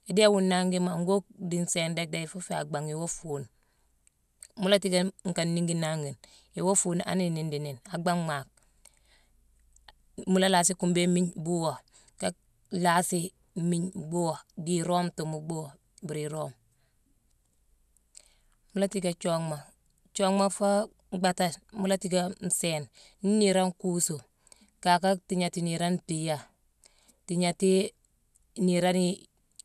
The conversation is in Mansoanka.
Idéé wuu naangima, nkuuk dii nsééne déck ifuu féé ak bangh, iwoo nfuune. Mu la tické nka nniigi naangiyone. Iwoo fuune hanii niinde dii nnééne. Ak bhangh maak. Muu la laasi kuumbéne mmiigne bhuuwo, ka laasi mmigne bhuuwoo dii iroometuma bhuuwoo mbiiri iroome. Mu la diické thionghma. Thionghma afuu bhaaté mu la tiiké nsééne, niirane kuusu, kaaka thiignéétine niirane ntééya, tiignati niirane nii